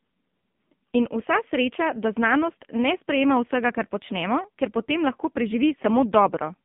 In vsa sreča, da znanost ne sprejema vsega, ker počnemo, ker potem lahko preživi samo dobro!